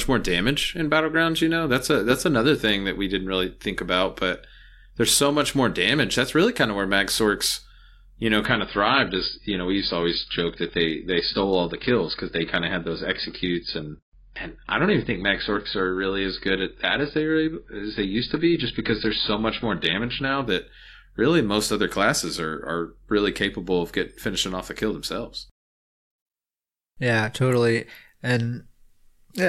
more damage in battlegrounds. You know, that's a that's another thing that we didn't really think about, but there's so much more damage. That's really kind of where mag sorks you know, kind of thrived is, you know, we used to always joke that they they stole all the kills because they kind of had those executes and and I don't even think mag sorks are really as good at that as they are as they used to be, just because there's so much more damage now that really most other classes are are really capable of getting finishing off the kill themselves. Yeah, totally, and yeah,